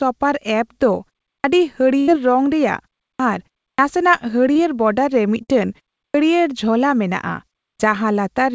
ᱥᱚᱯᱟᱨ ᱮᱯᱫᱚ ᱟᱹᱰᱤ ᱦᱟᱹᱲᱭᱟᱹᱨ ᱨᱚᱝ ᱨᱮᱭᱟᱜ ᱟᱨ ᱱᱟᱥᱮᱱᱟᱜ ᱦᱟᱹᱲᱭᱟᱹᱨ ᱵᱚᱰᱟᱨ ᱨᱮ ᱢᱤᱫᱴᱟᱝ ᱦᱟᱹᱲᱭᱟᱹᱭ ᱡᱷᱚᱞᱟ ᱢᱮᱱᱟᱜᱼᱟ, ᱡᱟᱦᱟ ᱞᱟᱛᱟᱨ